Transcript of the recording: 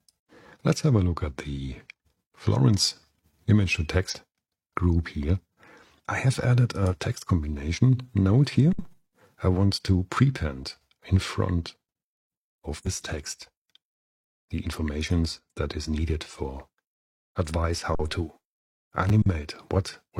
Let's have a look at the Florence image to text group here. I have added a text combination node here. I want to prepend in front of this text the informations that is needed for advice how to animate, what, what